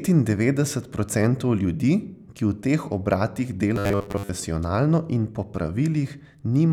Devetindevetdeset procentov ljudi, ki v teh obratih delajo profesionalno in po pravilih nima